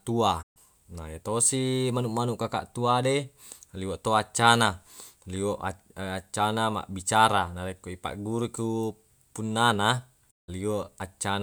tua na yetosi manuq-manuq kakaq tua de liweq to accana liwe ac- accana mabbicara narekko ipaggurui ko punnana liweq accana